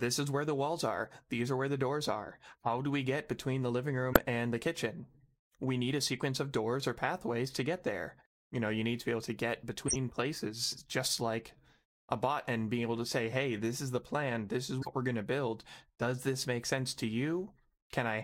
this is where the walls are these are where the doors are how do we get between the living room and the kitchen we need a sequence of doors or pathways to get there you know you need to be able to get between places just like a bot and being able to say hey this is the plan this is what we're going to build does this make sense to you can i